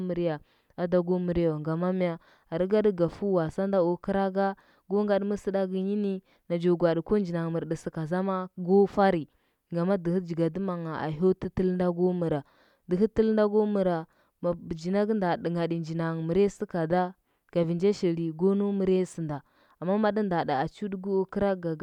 mɚrya ada go mɚrya wa ngama mya rigo ɗɚgɚ gatu wasando gɚraga, go ngadɚ mɚsɚɗɚgɚnghɚ ni najo gwaati o nji na mɚrdɚ sɚ kaza go farni ngama dɚhɚ jigadɚmangha a hyo tɚtɚl nda go mɚra dɚhɚ tɚl nda go mɚra ba bii nda ga nda ɚnghati ji na mɚrya sɚ kada kafin nja shili go nau mɚrya sɚnda amma matɚ nda ɗa a chu ɗɚko kɚrakɚ gagoda.